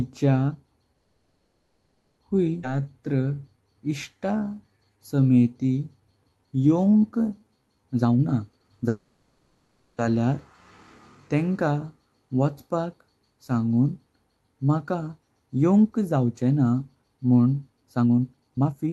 फुच्यां हुई तियात्राक इष्ट समिति योंक जाउंगणां जाल्यार तेंका। वाचपाक सागूं माका योंक यवचेनां मण्ण सांगून मफी